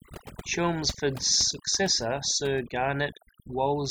Chelmsford's successor, Sir Garnet Wolseley,